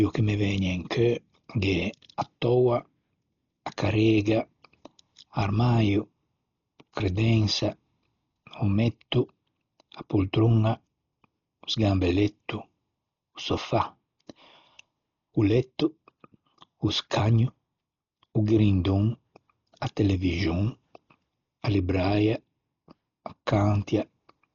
che me vëgne in cheu gh'é: a töa, a carrega, armäio, credensa, l'òmmetto, a poltroña, o sgambeletto, o sofà, o letto, o scagno, o grindon, a televixon, a libbraia, a cantia,